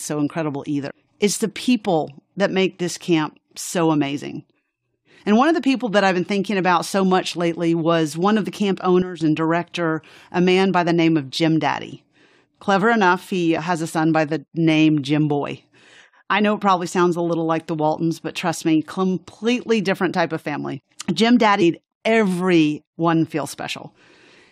so incredible either. It's the people that make this camp so amazing. And one of the people that I've been thinking about so much lately was one of the camp owners and director, a man by the name of Jim Daddy. Clever enough, he has a son by the name Jim Boy. I know it probably sounds a little like the Waltons, but trust me, completely different type of family. Jim Daddy made everyone feel special,